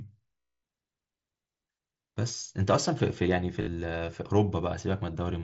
بس انت اصلا في, في يعني في ال... في اوروبا بقى سيبك من الدوري